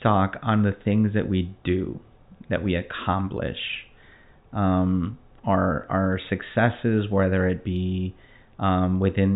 stock on the things that we do, that we accomplish, um, our our successes, whether it be um, within